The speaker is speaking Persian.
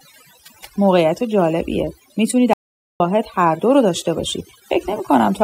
موقعیت جالبیه میتونی در واحد هر دو رو داشته باشی فکر نمی کنم تو